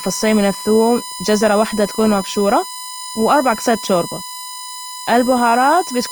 فصين من الثوم، جزرة وحدة تكون مبشورة وأربع كسات شوربة البهارات بتكون